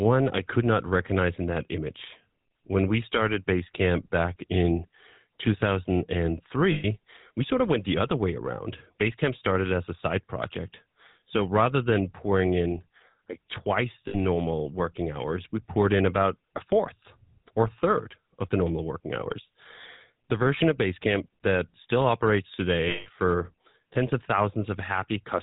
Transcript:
one I could not recognize in that image. When we started Basecamp back in 2003, we sort of went the other way around. Basecamp started as a side project. So rather than pouring in like twice the normal working hours, we poured in about a fourth or third of the normal working hours the version of Basecamp that still operates today for tens of thousands of happy